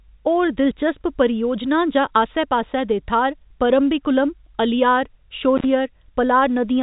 होर दिलचस्प परियोजनां जां आस्सै पास्सै दे थाह्‌‌‌र परम्बिकुलम, अलियार, शोलियर, पलार नदियां